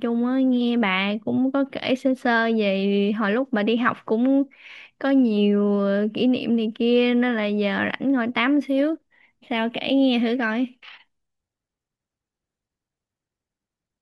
chung á, nghe bà cũng có kể sơ sơ về hồi lúc bà đi học cũng có nhiều ờ, kỷ niệm này kia nên là giờ rảnh ngồi tám xíu. Sao kể nghe thử coi.